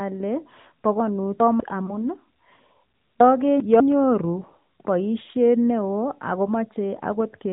ole bo komonut amun yon kenyoru boishet neo ako moche okot